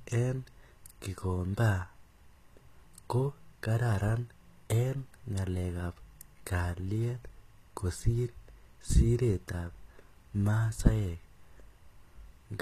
en kikombaa ko kararan eng ngalek ab kaliet kosiir Siret ab masaek